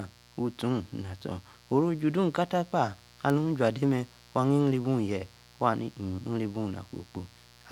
utie-oh, tostor, oru, oju-de, ka taa kpa aluu-ijua-ade-mmee. waa. nne-irri-boo-yee, wah ni-mmi, irri-boo, ina kpo-kpo,